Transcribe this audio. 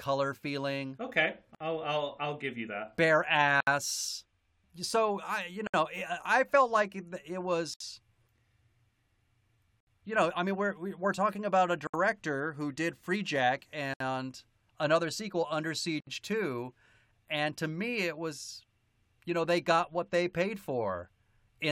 color feeling. Okay, I'll I'll I'll give you that. Bare ass. So I you know I felt like it, it was. You know, I mean, we're we're talking about a director who did Freejack and another sequel, Under Siege Two, and to me, it was, you know, they got what they paid for in